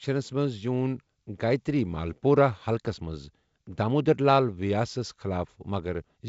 elections منٛز زیوٗن گایتری مالپورہ حلقس منٛز دامودر لال ویاسس خٕلاف مگر